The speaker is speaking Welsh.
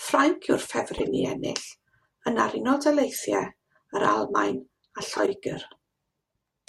Ffrainc yw'r ffefryn i ennill, yna'r Unol Daleithiau, yr Almaen a Lloegr.